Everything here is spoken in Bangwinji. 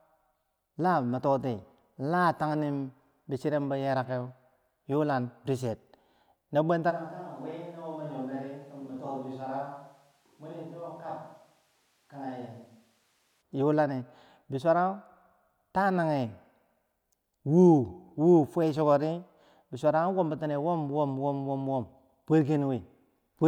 min tohti la tagnim biswhirembo yerageu yulan dursher, no bwanta no kage wi wo min yomberi miki toi bisurah sowo lashi kage yulanew, bisurah ta nageh wowo fur shiko ri an wom wom bitinew furken wi,